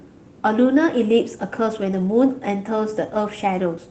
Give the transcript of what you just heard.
a lunar eclipse occurs when the moon enters the earth shadows